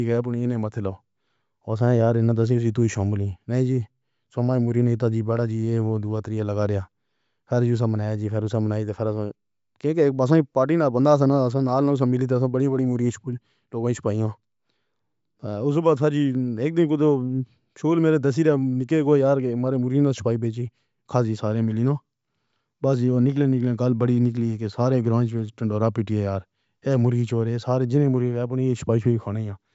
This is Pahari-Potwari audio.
نہیں ہے۔ مت لاؤ یار اِنہیں بھی تُو ہی سنبھالی۔ نہیں جی سوما مُرغی نہیں تھا جی بڑا۔ جی اے وو دو تین لگا رہے ہیں۔ ہرشیتا منایا جی منائی پھر سے۔ کیک پارٹی نا بند کرنا نا ملی تو بڑی بڑی مُرغی چُپ رہی۔ بازی اک دن تو سوریہ دَشہرا نِکلا۔ کوئی یار کی مارے مُرغی نہ چُھپائی بھیجی خاکی سارے ملی نا۔ بس نکلے نکلے کل بڑی نِکلی کہ سارے گاں میں ڈورا ٹِکا۔ یار یہ مُرغی چور ہے سارے۔ جِنہیں مُرغی کہ اپنی چُھپائی ہوئی کھانے آیا۔